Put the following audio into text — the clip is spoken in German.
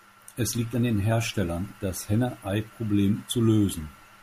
Es liegt an den Herstellern, das Henne-Ei-Problem zu lösen.